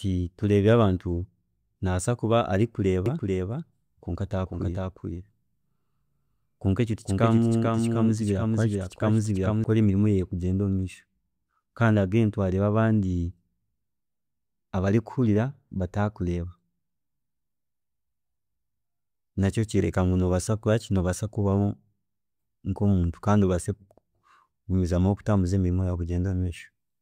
tureebire abantu nti nabaasa kuba ari kureeba kwonka atari kuhurira kwonka ekyo tikikaamuzibira kukora emirimo yeeye ekagyenda omumeisho kandi twareeba abandi kuba ari kuhurira kwonka atari kureeba kandi nakyo kyayereka ngu nobaasa kubaho otari kuhurira kandi emirimo ekutambura erikugyenda omumeisho